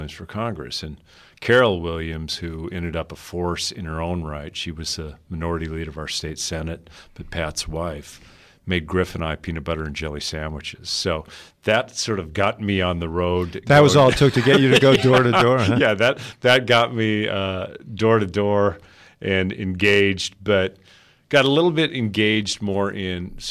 for Congress, and Carol Williams, who ended up a force in her own right. She was the minority leader of our state senate, but Pat's wife made Griff and I peanut butter and jelly sandwiches. So that sort of got me on the road. That going. was all it took to get you to go door to door. Yeah, that that got me uh, door to door and engaged, but got a little bit engaged more in